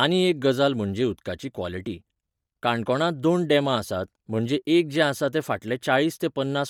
आनी एक गजाल म्हणजे उदकाची क्वोलिटी काणकोणांत दोन डेमां आसात म्हणजे एक जे आसा ते फाटले चाळीस तें पन्नास